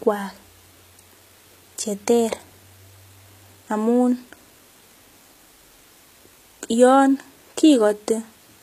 cheter amun yon kikoti